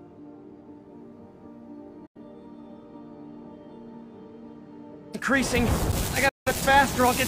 increasing. I gotta faster, I'll get